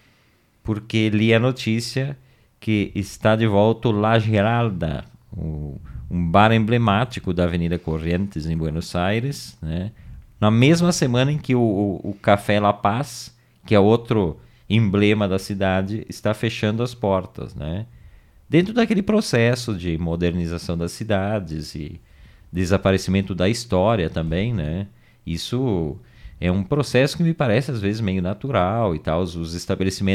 porque li a notícia que está de volta o La Geralda, o, um bar emblemático da Avenida Corrientes, em Buenos Aires, né? na mesma semana em que o, o, o Café La Paz, que é outro emblema da cidade, está fechando as portas. Né? Dentro daquele processo de modernização das cidades e desaparecimento da história também, né? Isso é um processo que me parece às vezes meio natural e tal. Os, estabelecimentos